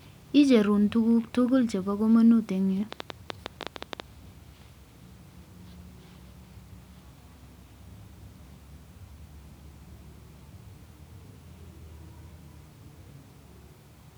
Icherun tukuk tukul chebo kamanut en yu